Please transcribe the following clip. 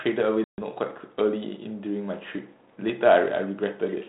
created a way note quite early in during my trip later I I regretted it